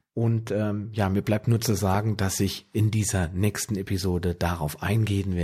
Und ähm, ja, mir bleibt nur zu sagen, dass ich in dieser nächsten Episode darauf eingehen